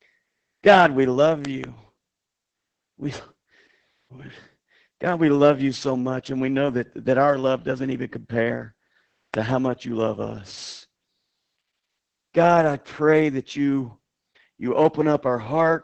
God, we love you we, we God, we love you so much, and we know that, that our love doesn't even compare to how much you love us. God, I pray that you, you open up our hearts